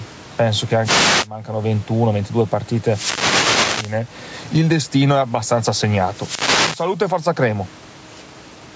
penso che anche se mancano 21-22 partite alla fine, il destino è abbastanza segnato. Un saluto e forza Cremo!